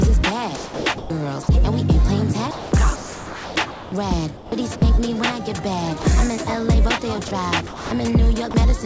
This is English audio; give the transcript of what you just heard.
is bad. It girls, and we ain't playing tag. Red, but he spank me when I get bad. I'm in LA, Rodeo Drive. I'm in New York, Madison